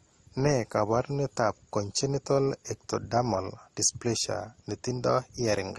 Ne kaabarunetap Congenital ectodermal dysplasia ne tindo hearing